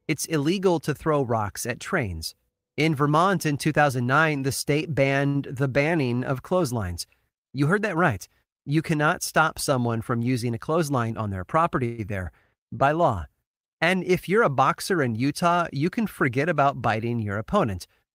it's illegal to throw rocks at trains. In Vermont in 2009, the state banned the banning of clotheslines. You heard that right. You cannot stop someone from using a clothesline on their property there, by law. And if you're a boxer in Utah, you can forget about biting your opponent,